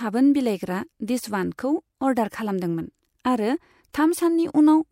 साबोन बिलाइग्रा डिसवान्दखौ अर्डार खालामदोंमोन आरो थाम साननि उनाव